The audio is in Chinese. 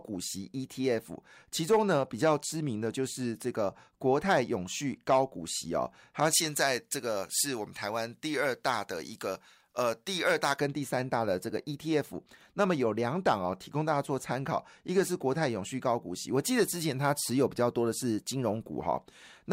股息 ETF，其中呢比较知名的就是这个国泰永续高股息哦，它现在这个是我们台湾第二大的一个呃第二大跟第三大的这个 ETF，那么有两档哦，提供大家做参考，一个是国泰永续高股息，我记得之前它持有比较多的是金融股哈，